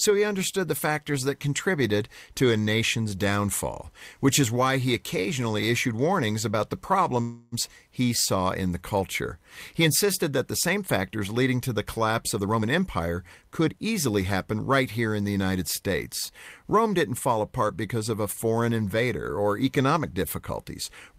so he understood the factors that contributed to a nation's downfall, which is why he occasionally issued warnings about the problems he saw in the culture. He insisted that the same factors leading to the collapse of the Roman Empire could easily happen right here in the United States. Rome didn't fall apart because of a foreign invader or economic difficulties.